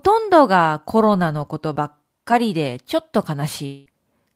とんどがコロナのことばっかりでちょっと悲し